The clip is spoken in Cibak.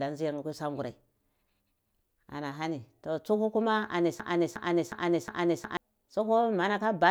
da nzir nheh anahani to tsuhu kuma ani sir tsuhu mana aka